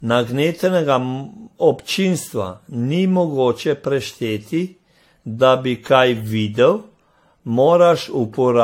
Nagnetenega občinstva ni mogoče prešteti, da bi kaj videl, moraš